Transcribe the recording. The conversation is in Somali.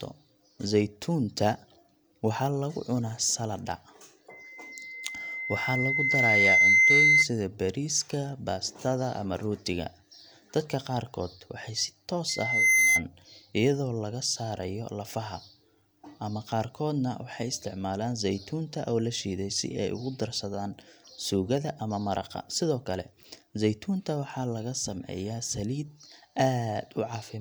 zeytuunta waxaa lagu cunaa saladha, waxaa lagu darayaa cuntooyinka sida bariiska, baastada, ama rootiga. Dadka qaarkood waxay si toos ah u cunaan iyadoo laga saarayo lafaha, ama qaarkoodna waxay isticmaalaan zeytuunta oo la shiiday si ay ugu darsadaan suugada ama maraqa. Sidoo kale, zeytuunta waxaa laga sameeyaa saliid aad u caafimaad